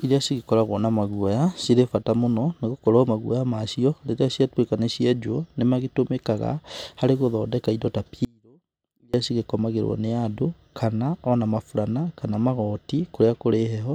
iria cigĩkoragwo na maguoya cirĩ bata mũno nĩgũkorwo maguoya macio rĩrĩa ciatuĩka nĩ cienjwo nĩ magĩtũmĩkaga harĩ gũthondeka indo ta pillow iria cigĩkomagĩrwo nĩ andũ kana ona maburana kana magoti kũrĩa kũrĩ heho